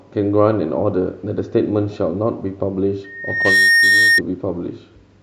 can grant in an order that the statement shall not be published or continue to be published